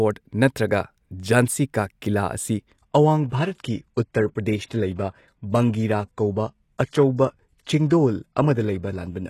fort ꯅꯠꯇ꯭ꯔꯒ ꯓꯥꯟꯁꯤ ꯀꯥ ꯀꯤꯂꯥ ꯑꯁꯤ ꯑꯋꯥꯡ ꯚꯥꯔꯠꯀꯤ ꯎꯠꯇꯔ ꯄ꯭ꯔꯗꯦꯁꯇ ꯂꯩꯕ ꯕꯪꯒꯤꯔꯥ ꯀꯧꯕ ꯑꯆꯧꯕ ꯆꯤꯡꯗꯣꯜ ꯑꯃꯗ ꯂꯩꯕ ꯂꯥꯟꯕꯟ